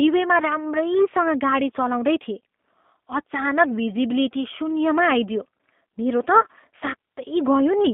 फ्रिवेमा राम्रैसँग गाडी चलाउँदै थिएँ, अचानक भिजिबिलिटी शून्यमा आइदियो। मेरो त सातै गयो नि।